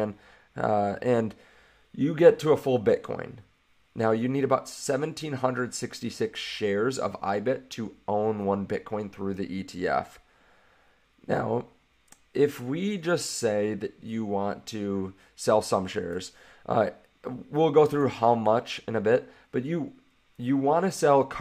uh, and you get to a full Bitcoin. Now, you need about 1,766 shares of IBIT to own one Bitcoin through the ETF. Now, if we just say that you want to sell some shares, uh, we'll go through how much in a bit, but you you want to sell